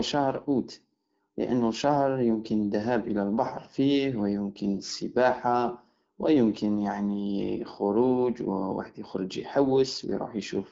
شهر أوت لأنو شهر يمكن الذهاب الى البحر فيه ويمكن السباحة ويمكن يعني الخروج واحد يخرج يحوس ويروح يشوف